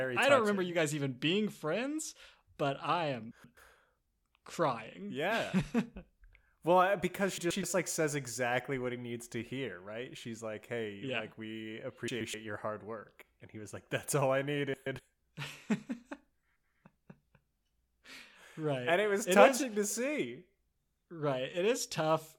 very. Like, I don't remember you guys even being friends, but I am crying. Yeah. well, because she just like says exactly what he needs to hear, right? She's like, "Hey, yeah. like we appreciate your hard work," and he was like, "That's all I needed." right, and it was touching it is, to see. Right, it is tough